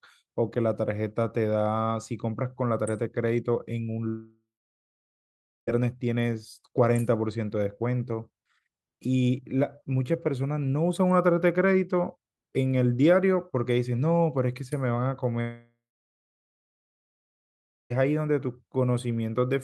o que la tarjeta te da, si compras con la tarjeta de crédito en un viernes tienes 40% de descuento. Y la- muchas personas no usan una tarjeta de crédito en el diario porque dicen, no, pero es que se me van a comer ahí donde tus conocimientos de